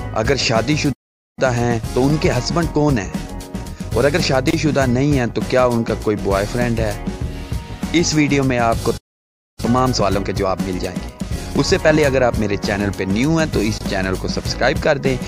अगर शादीशुदा हैं तो उनके हस्बैंड कौन हैं और अगर शादीशुदा नहीं हैं तो क्या उनका कोई बॉयफ्रेंड है इस वीडियो में आपको तमाम सवालों के जवाब मिल जाएंगे उससे पहले अगर आप मेरे चैनल पर न्यू हैं तो इस चैनल को सब्सक्राइब कर दें